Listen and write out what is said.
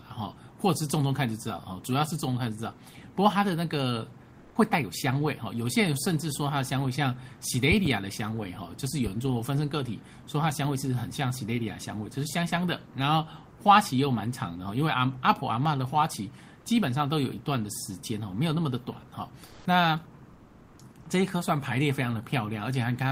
哈，或者是种种看就知道哦，主要是种种看就知道。不过它的那个。会带有香味哈，有些人甚至说它的香味像西雷利亚的香味哈，就是有人做分身个体说它香味其实很像西雷利亚香味，就是香香的。然后花期又蛮长的哈，因为阿阿婆阿妈的花期基本上都有一段的时间哈，没有那么的短哈。那这一棵算排列非常的漂亮，而且还它